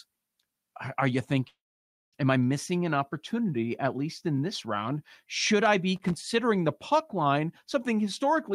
Are you thinking, am I missing an opportunity, at least in this round? Should I be considering the puck line, something historically